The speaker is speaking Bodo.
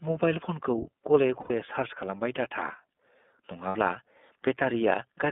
म'बाइल फ'नखौ गले-गले चार्ज खालामबाय दाथा, नङाब्ला बेटारिया